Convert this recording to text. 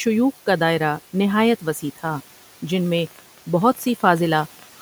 شیوخ کا دائرہ نہایت وسیع تھا ، جن میں بہت سی فاضلہ